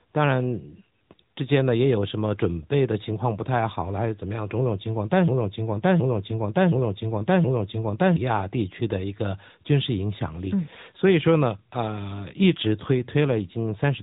当然。之间呢，也有什么准备的情况不太好了，还是怎么样，种种情况。但是亚地区的一个军事影响力。所以说呢，呃，一直推推了已经三十